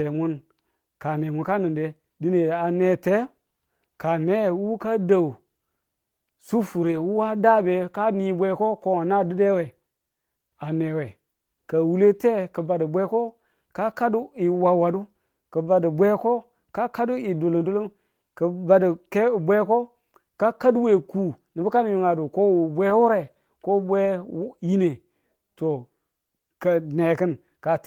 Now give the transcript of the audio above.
temun ka nemun ne ka ninde dine a ne te ka ne wu ka da daw sufurewu a dabe kani bwe ko ko nga nan dibe we a newe ka wule te ye ki̱badu bweko kakadu ng wawadu ki̱ badu we bweko ka kadu ng dulun dulun ki̱ badu ke bwe ko ka kadu we kuu nubu kanin yungadu ko wu bwe wure ko bwe yine to ka neki̱n ka